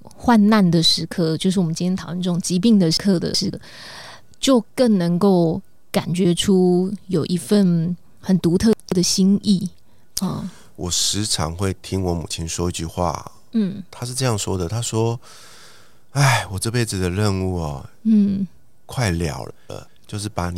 患难的时刻，就是我们今天讨论这种疾病的时刻的，就更能够感觉出有一份很独特的心意啊。我时常会听我母亲说一句话，嗯，她是这样说的，她说：“哎，我这辈子的任务哦，嗯，快了了，就是把